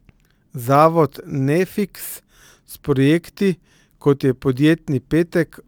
Zavod Nefiks s projekti, kot je Podjetni petek,